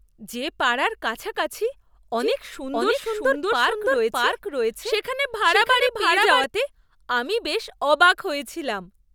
যে পাড়ার কাছাকাছি অনেক সুন্দর সুন্দর পার্ক রয়েছে সেখানে ভাড়া বাড়ি পেয়ে যাওয়াতে আমি বেশ অবাক হয়েছিলাম!